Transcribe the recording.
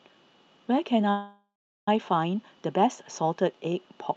where can I find the best Salted Egg Pork Ribs